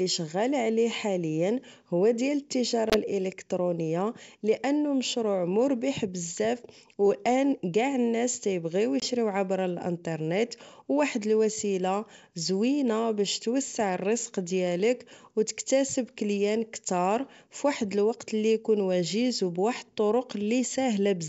شغالا عليه حاليا هو ديال التجارة الإلكترونية لأنو مشروع مربح بزاف أو ݣاع الناس تيبغيو إشريو عبر الأنترنيت أو واحد الوسيلة زوينة باش توسع الرزق ديالك أو تكتاسب كليان كتار فواحد الوقت لي إكون وجيز أو بواحد الطرق لي ساهلة